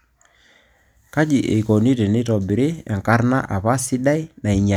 Kaji ikoni tenitobiri enkarrna apa sidai nainyiale